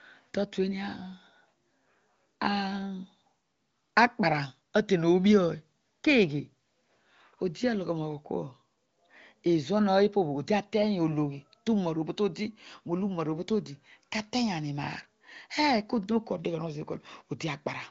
tueni akporaa aten oobi ooy keghe odialoghe agh kua ezuan oyo opobho odiateny ologhi turoor obho todi molo uroor obho todi katenyani maar hel koduke odeghe onogho zodi okoor odia kpararo